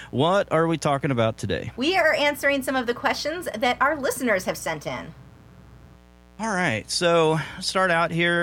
what are we talking about today? We are answering some of the questions that our listeners have sent in. All right, so start out here.